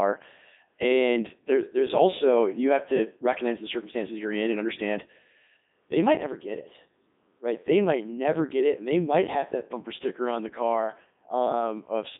are. And there, there's also, you have to recognize the circumstances you're in and understand they might never get it, right? They might never get it. And they might have that bumper sticker on the car um, of